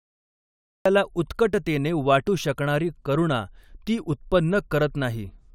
एखाद्याला उत्कटतेने वाटू शकणारी करुणा ती उत्पन्न करत नाही.